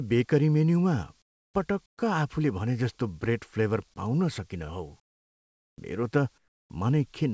Bakery मेन्युमा पटक्क आफूले भनेजस्तो ब्रेड फ्लेभर पाउन सकिनँ हौ। मेरो त मनै